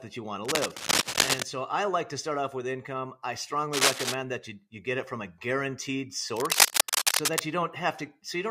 that you want to live. And so I like to start off with income. I strongly recommend that you, you get it from a guaranteed source so that you don't have to so you don't